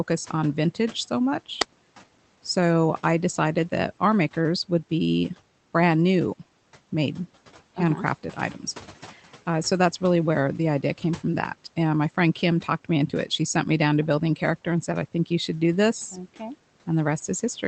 focus on vintage so much. So I decided that our makers would be brand new made uh-huh. handcrafted uh-huh. items. Uh, so that's really where the idea came from that. And my friend Kim talked me into it. She sent me down to building character and said, I think you should do this. Okay. And the rest is history.